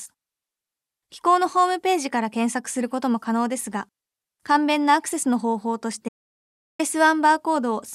す。機構のホームページから検索することも可能ですが、簡便なアクセスの方法として GS1 バーコードをス